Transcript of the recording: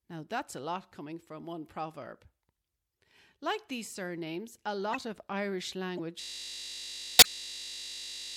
Now that's a lot coming from one proverb. Like these surnames, a lot of Irish language